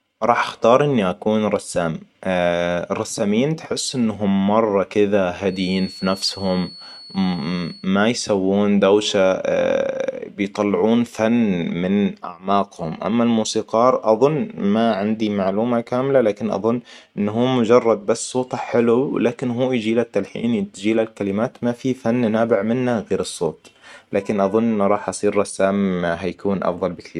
راح اختار إني اكون رسام الرسامين تحس إنهم مرة كذا هاديين في نفسهم ما يسوون دوشة بيطلعون فن من أعماقهم أما الموسيقار أظن ما عندي معلومة كاملة لكن اظن إن هو مجرد بس صوته حلو ولكن هو يجيلك للتلحين تجيلك كلمات ما في فن نابع منه غير الصوت. لكن اظن راح اصير رسم حيكون أفضل بكثير